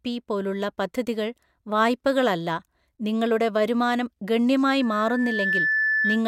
പോലുള്ള പദ്ധതികൾ വായ്പകളല്ല, നിങ്ങളുടെ വരുമാനം ഗണ്യമായി മാറുന്നില്ലെങ്കിൽ